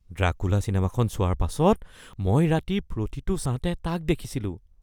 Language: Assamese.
ড্ৰাকুলা চিনেমাখন চোৱাৰ পাছত মই ৰাতি প্ৰতিটো ছাঁতে তাক দেখিছিলোঁ